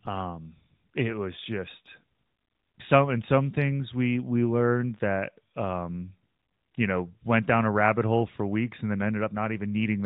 Um, it was just some, and some things we, we learned that, um, you know, went down a rabbit hole for weeks and then ended up not even needing